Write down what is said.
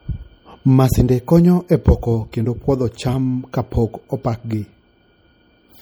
Masinde konyo e pogo kendo pwodho cham kapok opakgi.